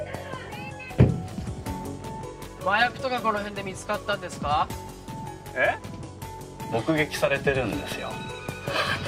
麻薬とかこの辺で見つかったんですかえ目撃されてるんですよ